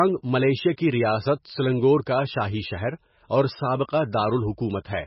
Malaysia کی ریاست Selangor کا شاہی شہر اور سابقہ دارالحکومت ہے.